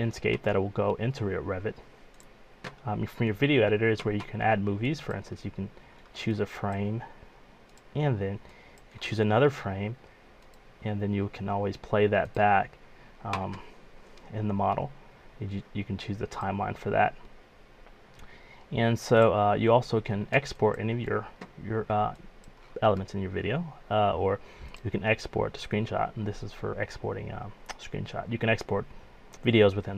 Enscape that will go into Revit um, from your video editor is where you can add movies. For instance, you can choose a frame and then you choose another frame and then you can always play that back um, in the model. You, you, can choose the timeline for that. And so uh, you also can export any of your, your uh, elements in your video uh, or you can export to screenshot and this is for exporting a um, screenshot. You can export videos within